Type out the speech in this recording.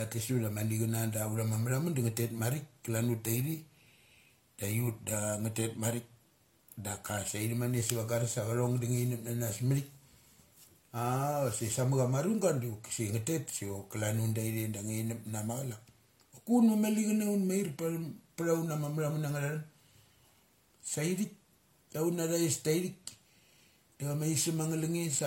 tes ut ia mali chana da utha ma mathamun da ut tet marik klan ut taithe. Da aiut da ut tet marik. Daka sa ithi mane sa va garas da chathong da nga thi thuk nanas mathik. A vase sa muk ia marung ga di ki sai nga tet so chok klan ut tai te da un nupna macha lak. Oki un ma mali chana un mair pathum pthaun na matha mun angnga thung. Sa ithik da una thais tgithik da cha ma aisem ang nga lungne sang